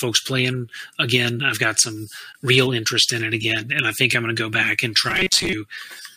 folks playing again i've got some real interest in it again and i think i'm going to go back and try to